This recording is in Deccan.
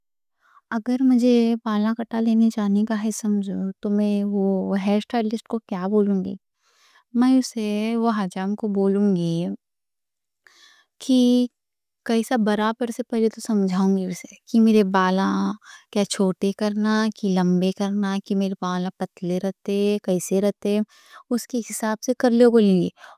اگر مجھے بال کاٹ لینے کا ہے تو میں وہ ہیئر اسٹائلسٹ کوں کیا بولوں گی؟ میں اسے حجام کوں بولوں گی کہ کیسا برابر سے، پہلے تو سمجھاؤں گی اسے کہ میرے بال چھوٹے کرنا یا لمبے کرنا۔ کہ میرے بال پتلے رہتے، کیسے رہتے، اس کے حساب سے کر لے گا۔